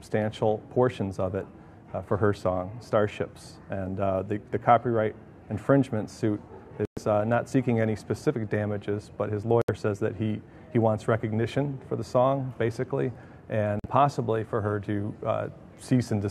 substantial portions of it uh, for her song, Starships. And uh, the, the copyright infringement suit is uh, not seeking any specific damages, but his lawyer says that he, he wants recognition for the song, basically and possibly for her to uh, cease and